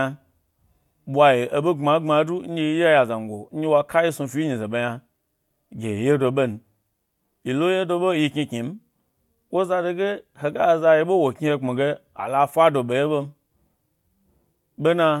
ɓwa yi e ɓe gbma gbma du ndye yi ɗye ya a zango nɗye wa kayi sno snu fi e nyi ze ɓe yna, gye yi ye do ɓe n. yi lo ye do be yi kni kni ni, ko zadege. Hega eza ye ɓe, wo kni he kpmi ge la fa do ɓe ye ɓem, ɓe na,